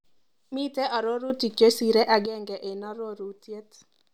Miite arorutik chesire agenge eng arorutiet.